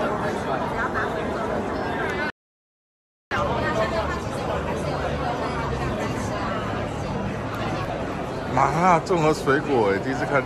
麻辣综合水果，哎，第一次看